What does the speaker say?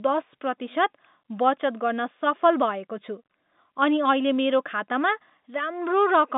दस प्रतिशत बचत गर्न सफल भएको छु अनि अहिले मेरो खातामा राम्रो रकम